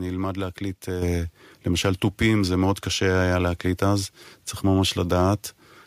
אלמד להקליט, אה, למשל תופים, זה מאוד קשה היה להקליט אז, צריך ממש לדעת.